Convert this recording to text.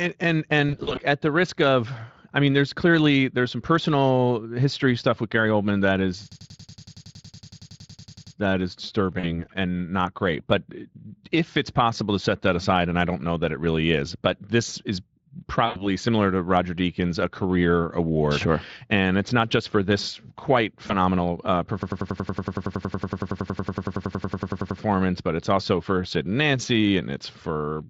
And and and look, at the risk of I mean, there's clearly there's some personal history stuff with Gary Oldman that is that is disturbing and not great. But if it's possible to set that aside, and I don't know that it really is, but this is probably similar to Roger Deakins, a career award. Sure. And it's not just for this quite phenomenal uh, performance, but it's also for Sid and Nancy, and it's for